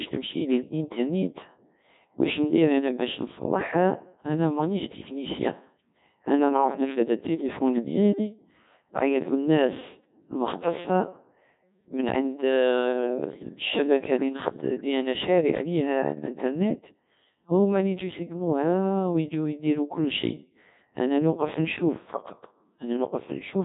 تمشيلي الانتيرنيت وش ندير انا بش نصلحها انا مانيش تيكنيسيان انا نروح نرفد التيليفون ديالي نعيط لناس المختصة منعند الشبكة النخد- الي انا شاري عليها لانتيرنيت وهوما لي يجو يسقموها ويجو يديرو كل شي انا نوقف نشوف فقط انا نوقف نشوف